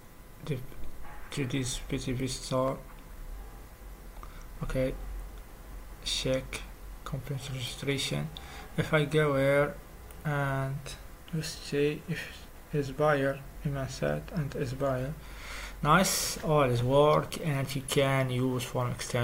the to this specific store okay check complete registration if I go here and let's see if is Aspire MSAT and is buyer. nice always work and you can use form